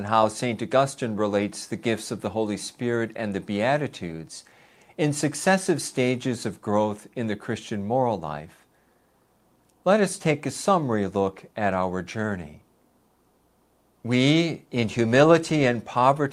how St. Augustine relates the gifts of the Holy Spirit and the Beatitudes in successive stages of growth in the Christian moral life. Let us take a summary look at our journey. We, in humility and poverty